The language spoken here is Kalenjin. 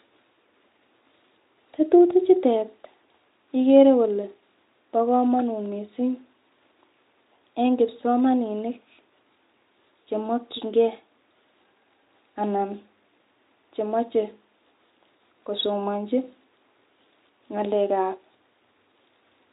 tetutik chutet ikere kole bo komonut mising eng kipsomaninik chemokchingei anan chemochei kosomonji ng'alek ap